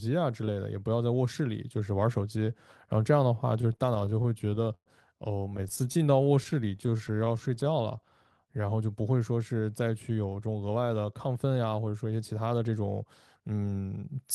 机啊之类的，也不要在卧室里就是玩手机。然后这样的话，就是大脑就会觉得，哦，每次进到卧室里就是要睡觉了。然后就不会说是再去有这种额外的亢奋呀，或者说一些其他的这种嗯